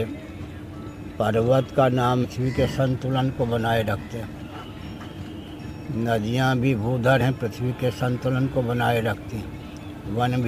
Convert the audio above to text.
पर्वत का नाम पृथ्वी के संतुलन को बनाए रखते हैं नदियाँ भी भूधर हैं पृथ्वी के संतुलन को बनाए रखती हैं वन